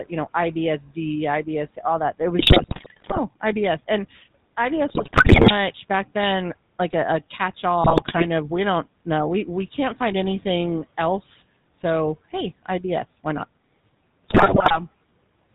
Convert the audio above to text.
you know IBSD, IBS, all that. It was just oh IBS, and IBS was pretty much back then like a, a catch-all kind of. We don't know. We we can't find anything else. So hey, IBS, why not? So. Um,